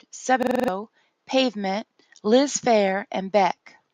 Sebadoh, Pavement, Liz Phair, and Beck.